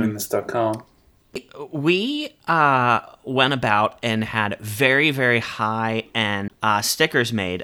doing this.com we uh, went about and had very very high end uh, stickers made